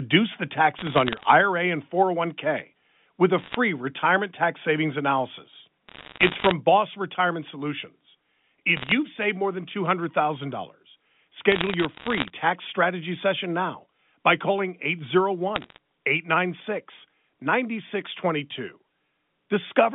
reduce the taxes on your IRA and 401k with a free retirement tax savings analysis. It's from Boss Retirement Solutions. If you've saved more than $200,000, schedule your free tax strategy session now by calling 801 896 9622 Discover